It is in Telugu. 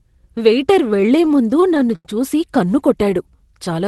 వెయిటర్ వెళ్ళే ముందు నన్ను చూసి కన్ను కొట్టాడు. చాలా